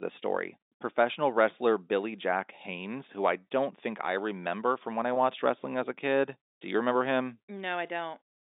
this story, professional wrestler Billy Jack Haynes, who I don't think I remember from when I watched wrestling as a kid. Do you remember him? No, I don't.